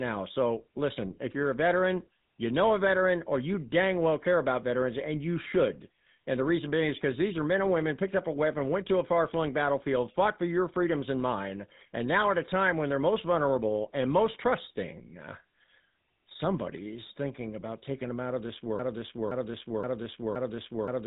now. So listen, if you're a veteran, you know a veteran, or you dang well care about veterans, and you should. And the reason being is because these are men and women picked up a weapon, went to a far flung battlefield, fought for your freedoms and mine, and now at a time when they're most vulnerable and most trusting somebody's thinking about taking them out of this world. today